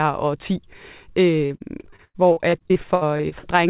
og 10. Øh, hvor at det for, øh, for drengen